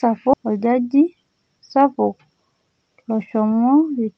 sapuk orjaji sapuk loshomo